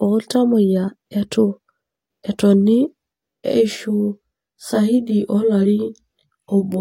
oltamoyia etu etoni eishu saidi olari obo.